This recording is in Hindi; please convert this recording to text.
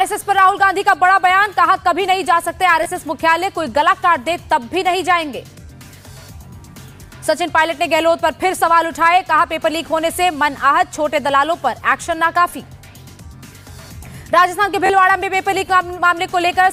आरएसएस पर राहुल गांधी का बड़ा बयान कहा कभी नहीं जा सकते आरएसएस मुख्यालय कोई गला काट दे तब भी नहीं जाएंगे सचिन पायलट ने गहलोत पर फिर सवाल उठाए कहा पेपर लीक होने से मन आहत छोटे दलालों पर एक्शन नाकाफी राजस्थान के भिलवाड़ा में पेपर लीक मामले को लेकर